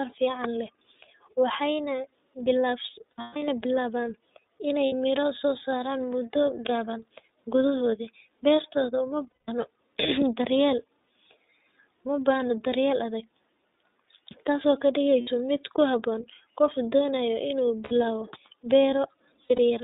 fican lah waxay naa waxay na bilawan inay miro sosaran mudo gawan gudohoda bartoda umabahno, daryal uma bahno daryal adag, taas oo ka digsoh mid ku habon qof donayo inu bilawo baro yar